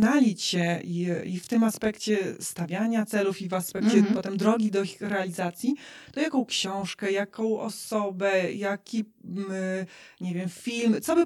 doskonalić się i, w tym aspekcie stawiania celów i w aspekcie mhm. potem drogi do ich realizacji, to jaką książkę, jaką osobę, jaki mm, nie wiem, film, co by